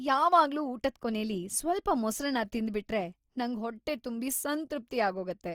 ಯಾವಾಗ್ಲೂ ಊಟದ್ ಕೊನೆಲಿ ಸ್ವಲ್ಪ ಮೊಸ್ರನ್ನ ತಿಂದ್ಬಿಟ್ರೆ ನಂಗ್‌ ಹೊಟ್ಟೆ ತುಂಬಿ ಸಂತೃಪ್ತಿ ಆಗೋಗತ್ತೆ.